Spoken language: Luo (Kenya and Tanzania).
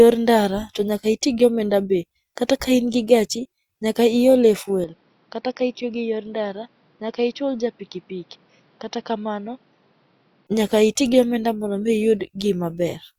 yor ndara to nyaka iti gi omenda be. Kata ka in gi gachi nyaka ilo e fuel. Kata ka itiyo gi yor ndara, nyaka ichul ja piki piki. Kata kamano nyaka iti gi omenda mondo mi iyud gima ber.